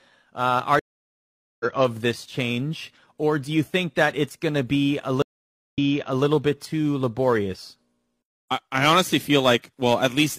Uh, are of this change, or do you think that it's gonna be a little bit too laborious? I, I honestly feel like, well, at least